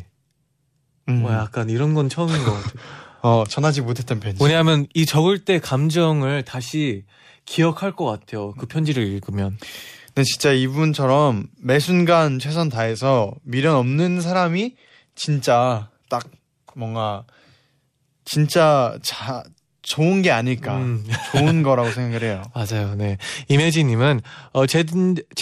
음. 와, 약간 이런 건 처음인 것 같아요. 어 전하지 못했던 편지. 왜냐하면이 적을 때 감정을 다시 기억할 것 같아요. 그 편지를 읽으면. 근데 진짜 이분처럼 매 순간 최선 다해서 미련 없는 사람이 진짜 딱 뭔가 진짜 자, 좋은 게 아닐까 음. 좋은 거라고 생각을 해요. 맞아요. 네 이매진님은 어, 제디,